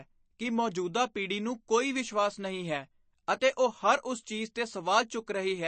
ਕਿ ਮੌਜੂਦਾ ਪੀੜ੍ਹੀ ਨੂੰ ਕੋਈ ਵਿਸ਼ਵਾਸ ਨਹੀਂ ਹੈ ਅਤੇ ਉਹ ਹਰ ਉਸ ਚੀਜ਼ 'ਤੇ ਸਵਾਲ ਚੁੱਕ ਰਹੀ